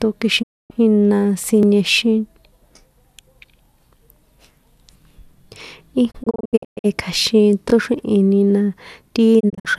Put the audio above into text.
kixin jína siniexíni, íjnko nkehe kja̱xin ṭóxríhi̱ni na ti nda̱xra